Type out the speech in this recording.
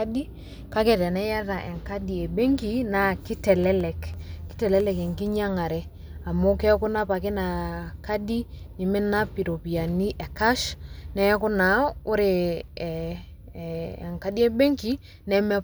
kake tena iyata enkadi e benki naa kitelelek kitelelek enkinyang'are amu keeku inap ake ina kadi neminap iropiani e cash, neeku naa ore ee ee enkadi e benki